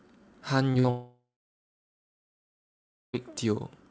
Han Yong Eric Teo